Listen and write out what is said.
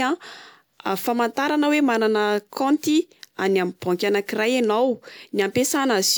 a famantarana oe manana kaonty any amin'ny banky anak'iray ianao. Ny ampiasana azy